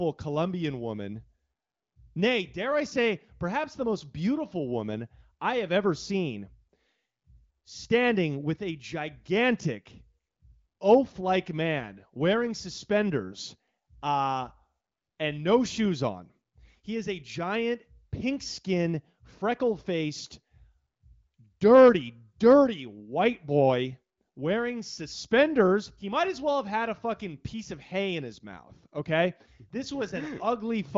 Colombian woman nay, dare I say, perhaps the most beautiful woman I have ever seen, standing with a gigantic oaf like man wearing suspenders uh, and no shoes on. He is a giant, pink skinned, freckle faced, dirty, dirty white boy wearing suspenders. He might as well have had a fucking piece of hay in his mouth, okay? This was an ugly